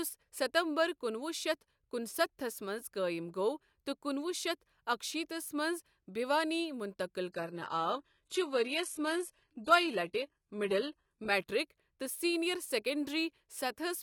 ستمبر کُنوُہ شیتھ کُنستتھس منٛز قٲیم گوٚو تہٕ کُنوُہ شیتھ اکِشیتھس منٛز بھیِوانی منتقل کرنہٕ آو ، چھُ ؤریَس منٛز دۄییہِ لٹہِ مڈل، میٹرک تہٕ سینئر سیکنڈری سطحس